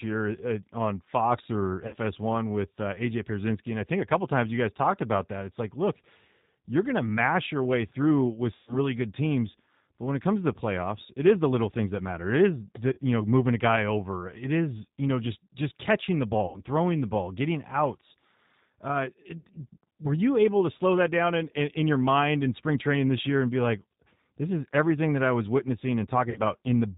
year uh, on Fox or FS1 with uh, AJ Pierzynski, and I think a couple times you guys talked about that. It's like, look, you're going to mash your way through with really good teams, but when it comes to the playoffs, it is the little things that matter. It is the you know moving a guy over. It is you know just just catching the ball throwing the ball, getting outs. Uh, it, were you able to slow that down in, in, in your mind in spring training this year and be like, this is everything that I was witnessing and talking about in the